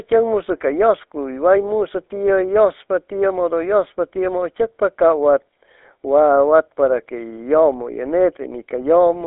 chuscmusu cay yuscuy way musu tiu yuspu tiu mudu yuspa tiu mudu tsucpa ca wat wat para que yumu uyu nete y ni ca yumu